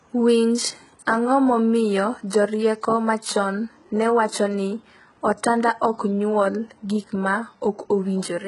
Winj, ango momiyo jorieko machon newacho ni “otanda ok nyuol gik ma ok owinjore”?